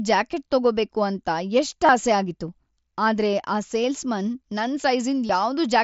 jacket ತಗೋಬೇಕು ಅಂತ ಎಷ್ಟ್ ಆಸೆ ಆಗಿತ್ತು, ಆದ್ರೆ ಆ ಸೇಲ್ಸ್‌ಮನ್ ನನ್‌ ಸೈಜಿ಼ಂದ್ ಯಾವ್ದೂ